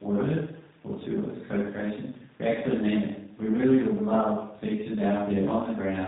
word or two words, co creation, we actually mean it. We really would love teachers out there on the ground